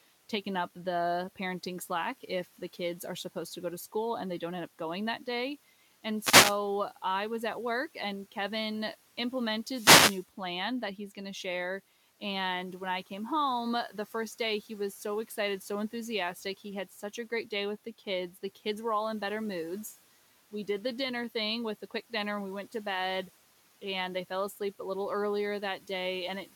taken up the parenting slack if the kids are supposed to go to school and they don't end up going that day. And so I was at work and Kevin implemented this new plan that he's going to share. And when I came home the first day, he was so excited, so enthusiastic. He had such a great day with the kids. The kids were all in better moods we did the dinner thing with the quick dinner. and We went to bed and they fell asleep a little earlier that day. And it